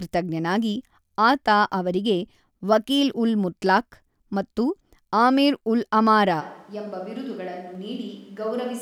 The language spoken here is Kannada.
ಕೃತಜ್ಞನಾಗಿ, ಆತ ಅವರಿಗೆ ವಕೀಲ್-ಉಲ್-ಮುತ್ಲಾಕ್ ಮತ್ತು ಆಮಿರ್-ಉಲ್-ಅಮಾರಾ ಎಂಬ ಬಿರುದುಗಳನ್ನು ನೀಡಿ ಗೌರವಿಸಿದನು.